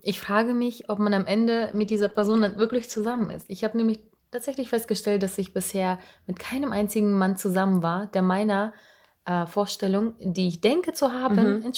ich frage mich, ob man am Ende mit dieser Person dann wirklich zusammen ist. Ich habe nämlich tatsächlich festgestellt, dass ich bisher mit keinem einzigen Mann zusammen war, der meiner äh, Vorstellung, die ich denke zu haben, mhm.